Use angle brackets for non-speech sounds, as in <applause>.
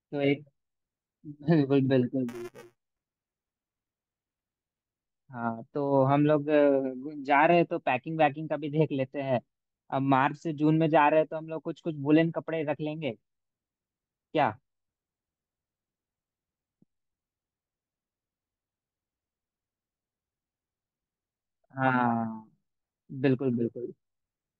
तो एक <laughs> बिल्कुल बिल्कुल बिल्कुल हाँ तो हम लोग अ, जा रहे हैं तो पैकिंग वैकिंग का भी देख लेते हैं अब मार्च से जून में जा रहे हैं तो हम लोग कुछ कुछ वुलन कपड़े रख लेंगे क्या हाँ बिल्कुल बिल्कुल